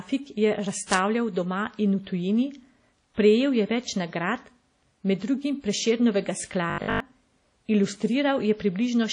grafik je razstavljal doma in v tujini, prejel je več nagrad, med drugim Prešernovega sklada, ilustriral je približno